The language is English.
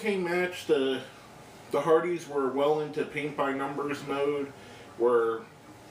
match, the the Hardys were well into paint by numbers mode, where